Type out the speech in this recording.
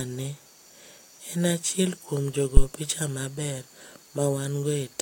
en achiel kuom jagopicha maber ma wan-go e